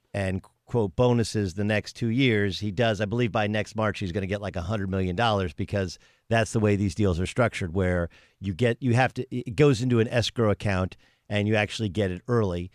and quote bonuses the next two years. He does, I believe, by next March he's going to get like a hundred million dollars because that's the way these deals are structured, where you get you have to it goes into an escrow account and you actually get it early,